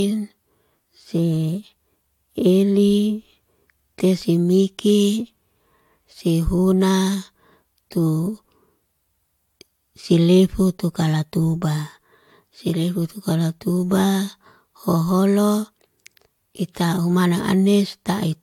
anin si'eli tesimiki si huna tu si leifu tukalatuba. Si leifu tukalatuba, ho'olo ita umana anes